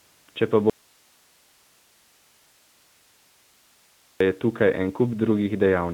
Če pa saj je tukaj en kup drugih